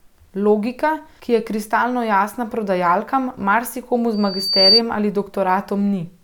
Logika, ki je kristalno jasna prodajalkam, marsikomu z magisterijem ali doktoratom ni.